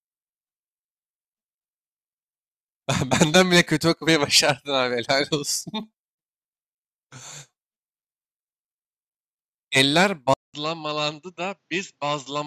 Benden bile kötü okumayı başardın abi helal olsun. Eller bazlamalandı da biz